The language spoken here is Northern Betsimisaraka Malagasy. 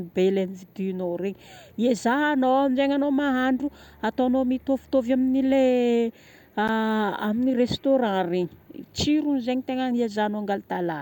be ilay novidinao regny. Iezahanao amin'izay anao mahandro, atao mitovitovy amin'ilay amin'ny restaurant regny. Tsirony zegny tegna niezahagnao ngatalahigna.